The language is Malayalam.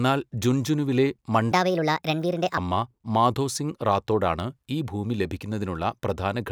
എന്നാൽ ജുൻജുനുവിലെ മണ്ടാവയിലുള്ള രൺവീറിൻ്റെ അമ്മ മാധോ സിംഗ് റാത്തോഡാണ് ഈ ഭൂമി ലഭിക്കുന്നതിനുള്ള പ്രധാന